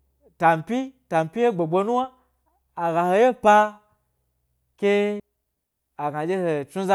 tanpyi tanpyi wye gbegbe nuwna aqa he wye pa ke agna ɗye he tsnu za